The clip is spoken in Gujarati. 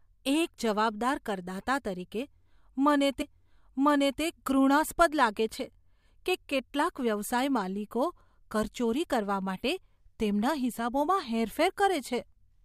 એક જવાબદાર કરદાતા તરીકે, મને તે ઘૃણાસ્પદ લાગે છે કે કેટલાક વ્યવસાય માલિકો કરચોરી કરવા માટે તેમના હિસાબોમાં હેરફેર કરે છે.